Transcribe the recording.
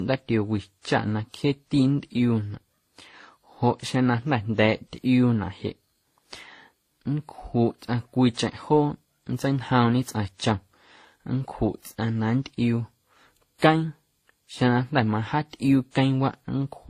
ndaatioo wi chaꞌ na cjeeti nntꞌiuunaꞌ joꞌ xeⁿ na jnda̱ jnda̱a̱ꞌ tꞌiuunaꞌ jeꞌ nncjuꞌ tsꞌaⁿ cwiicheⁿ joo nntseintjoomñe tsꞌaⁿ chom nncjuꞌ tsꞌaⁿ nanntꞌiuu queeⁿ xeⁿ na jnda̱ majaatꞌiuu queeⁿwaꞌ nncjuꞌ